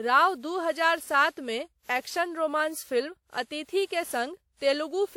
राव दू हजार सात मे एक्शन रोमांस फिल्म 'अतिथि' के सङ्ग तेलुगु